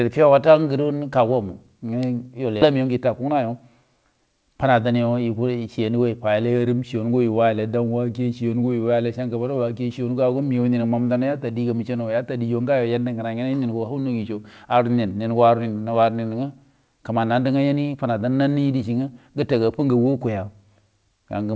fuwo wata mugu ro kagu mu ngwo yual məgaw ngo yəta kunguayo fəradanna yugun ciean go yəfay alay araom, cieyango yəwe alay danwake, ciengo yəwi cəngəba dawake, ngwə məgaw ninna mədannaw rə yata diega məce yatadie, yo gawo yanne ngnay ngnay ngwə hau na guico aru nin, ningo aru nin, ngwə kəman nandə ngwə fənadan nan nəji diecie ngwə gəta gə affa ngagu go kuya, ga ngə